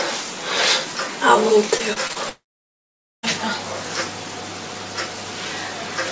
what I will do? here.